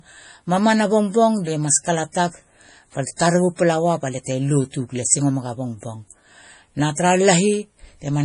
mamana bongbong lie mas kalatag ba lia te tareg u plaua balia te lotug balia te singo meg a bongbong. Na tara lahi lie ma